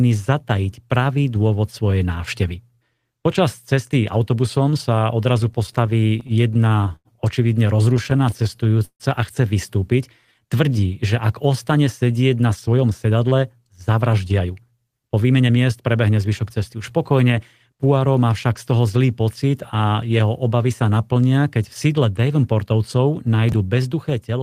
zatajiť pravý dôvod svojej návštevy. Počas cesty autobusom sa odrazu postaví jedna očividne rozrušená cestujúca a chce vystúpiť, Tvrdí, že ak ostane sedieť na svojom sedadle, ju. Po výmene miest prebehne zvyšok cesty už spokojne, Puaro má však z toho zlý pocit a jeho obavy sa naplnia, keď v sídle Davenportovcov nájdu bezduché telo s